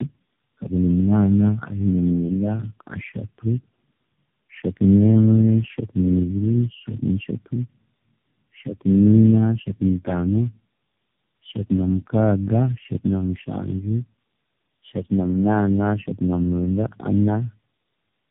abiri namunaana, abiri namwenda, ashatu, ashatu nemwe, ashatu niibiri, ashatu niishatu, ashatu niina, ashatu niitaano, ashatu namukaaga, ashatu namushanju, ashatu namunaana, ashatu namwenda, ana,